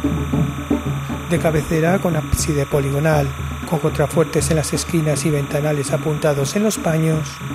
De cabecera con ábside poligonal, con contrafuertes en las esquinas y ventanales apuntados en los paños,